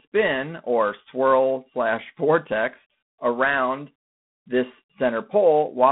spin or swirl slash vortex around this center pole while